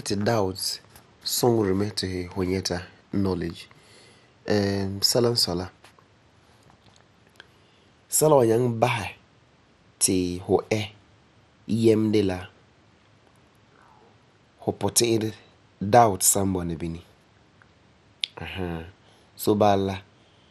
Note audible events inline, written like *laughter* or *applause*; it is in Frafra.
ti doubt suŋeri mɛ ti fu nyɛta knowledge. *hesitation* sɛla n sɔi la, sɛla nnwa nyaŋɛ basɛ ti fu ɛɛ yɛm de la fu puti'irɛ doubt san bɔna bini. So bala,